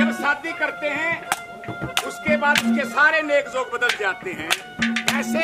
जाते हैं उसके बाद उसके सारे नेक जोक बदल जाते हैं ऐसे